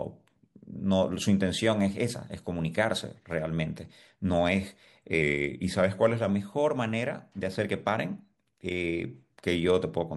no, su intención es esa, es comunicarse realmente. No es, eh, ¿y sabes cuál es la mejor manera de hacer que paren? Eh, que yo te puedo